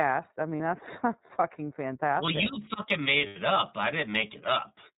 podcast. I mean, that's fucking fantastic. Well, you fucking made it up. I didn't make it up.